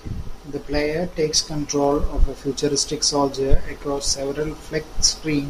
The player takes control of a futuristic soldier across several flick-screen